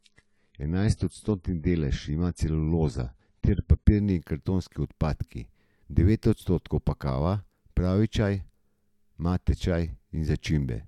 Enajst odstotni delež ima celuloza ter papirni in kartonski odpadki, devet odstotkov pa kava, pravi čaj, mate čaj in začimbe.